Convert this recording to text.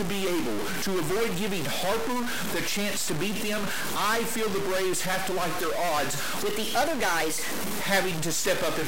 be able to avoid giving Harper the chance to beat them, I feel the Braves have to like their odds with the other guys having to step up and